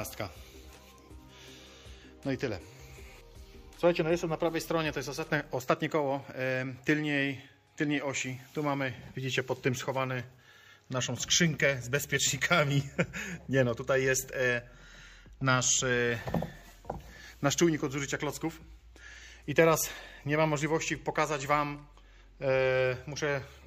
No i tyle. Słuchajcie, no jestem na prawej stronie, to jest ostatnie, ostatnie koło e, tylniej, tylniej osi. Tu mamy, widzicie, pod tym schowany naszą skrzynkę z bezpiecznikami. nie no, tutaj jest e, nasz, nasz czujnik od zużycia klocków. I teraz nie mam możliwości pokazać Wam, e, muszę